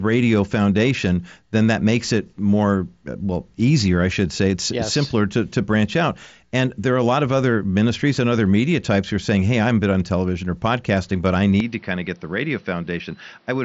radio foundation, then that makes it more well easier, I should say. It's yes. simpler to, to branch out. And there are a lot of other ministries and other media types who are saying, "Hey, I haven't been on television or podcasting, but I need to kind of get the radio foundation." I would